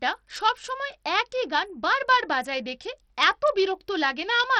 সবসময় একই গান বার বার বাজায় দেখে এতো বিরক্ত লাগে না আমার!